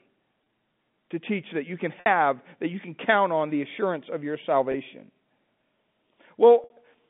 to teach that you can have, that you can count on the assurance of your salvation. Well,